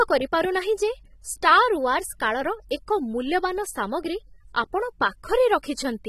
କରିପାରୁ ନାହିଁ ଯେ 'ଷ୍ଟାର୍ ୱାର୍ସ୍' କାଳର ଏକ ମୂଲ୍ୟବାନ ସାମଗ୍ରୀ ଆପଣ ପାଖରେ ରଖିଛନ୍ତି।